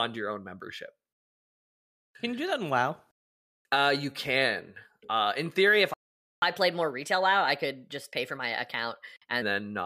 fund your own membership. Can you do that in WoW? Uh, you can. Uh, in theory, if I played more retail WoW, I could just pay for my account and then not